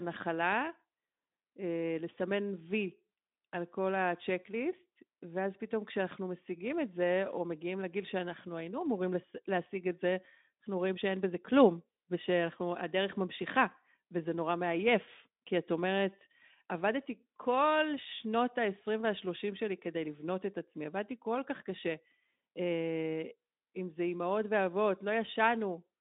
לנחלה, אה, לסמן וי על כל הצ'קליסט, ואז פתאום כשאנחנו משיגים את זה, או מגיעים לגיל שאנחנו היינו אמורים להשיג את זה, אנחנו רואים שאין בזה כלום, ושהדרך ממשיכה, וזה נורא מעייף, כי את אומרת, עבדתי כל שנות ה-20 וה-30 שלי כדי לבנות את עצמי, עבדתי כל כך קשה. אם אה, זה אימהות ואבות, לא ישנו,